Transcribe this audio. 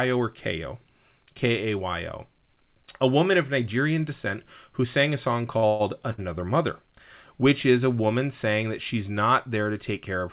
Kayo or Kayo. K A Y O. A woman of Nigerian descent who sang a song called Another Mother, which is a woman saying that she's not there to take care of